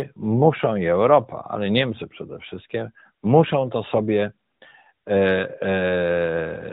muszą i Europa, ale Niemcy przede wszystkim, muszą to sobie e, e,